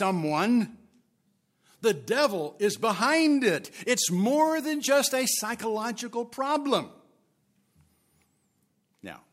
someone, the devil is behind it. It's more than just a psychological problem. Now,